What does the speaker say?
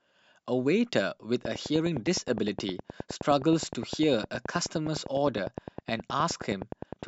a waiter with a hearing disability struggles to hear a customer's order and asks him to